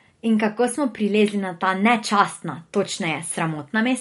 In kako smo prilezli na ta nečastna, točneje sramotna